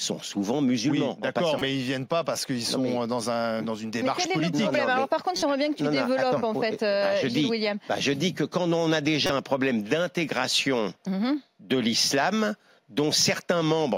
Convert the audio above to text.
sont souvent musulmans. D'accord, mais ils viennent pas parce qu'ils sont dans, un, dans une démarche politique. par contre, j'aimerais bien que tu développes en fait, bah, euh, je William. Bah, je dis que quand on a déjà un problème d'intégration mm-hmm. de l'islam, dont certains membres